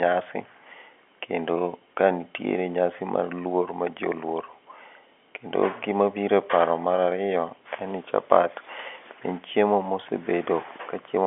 nyasi kendo kanitiere nyasi mar luoro ma ji oluoro kendo gima biro e paro mar ariyo en ni chapat en chiemo mosebedo kaka chiemo